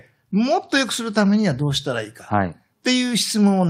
もっと良くするためにはどうしたらいいか、はい、っていう質問を